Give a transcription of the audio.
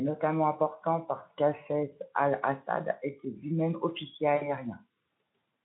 notamment important parce qu'Hafez al-Assad était lui-même officier aérien.